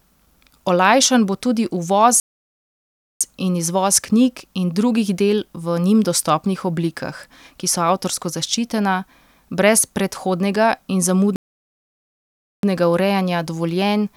Olajšan bo tudi uvoz in izvoz knjig in drugih del v njim dostopnih oblikah, ki so avtorsko zaščitena, brez predhodnega in zamudnega urejanja dovoljenj